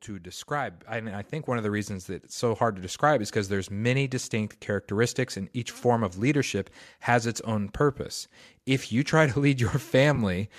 to describe. And I think one of the reasons that it's so hard to describe is because there's many distinct characteristics, and each form of leadership has its own purpose. If you try to lead your family